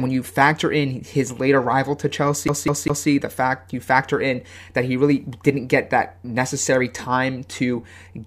when you factor in his late arrival to Chelsea, the fact you factor in that he really didn't get that necessary time to